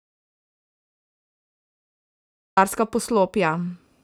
gospodarska poslopja.